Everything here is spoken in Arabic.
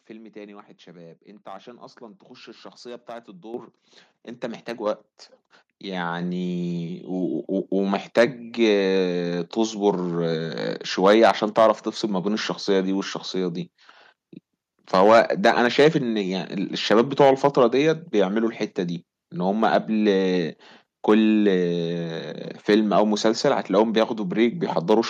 تاني واحد شباب انت عشان اصلا تخش الشخصيه بتاعه الدور انت محتاج وقت يعني و- و- ومحتاج آه، تصبر آه، شويه عشان تعرف تفصل ما بين الشخصيه دي والشخصيه دي فهو ده انا شايف ان يعني الشباب بتوع الفتره ديت بيعملوا الحته دي ان هم قبل كل فيلم او مسلسل هتلاقيهم بياخدوا بريك بيحضروا